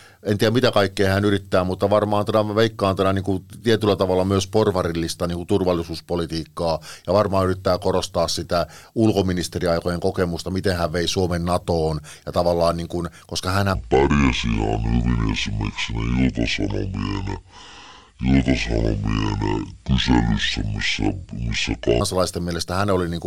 en tiedä mitä kaikkea hän yrittää, mutta varmaan mä veikkaan tämän niin kuin tietyllä tavalla myös porvarillista niin kuin turvallisuuspolitiikkaa ja varmaan yrittää korostaa sitä ulkoministeriaikojen kokemusta, miten hän vei Suomen NATOon ja tavallaan, niin kuin, koska hän pärjäsi ihan hyvin esimerkiksi ne iltasanomien, iltasanomien kyselyssä, missä, missä kansalaisten mielestä hän oli niin kuin